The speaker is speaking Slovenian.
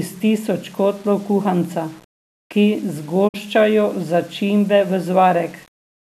iz tisoč kotlov kuhanca, ki zgoščajo začimbe v zvarek.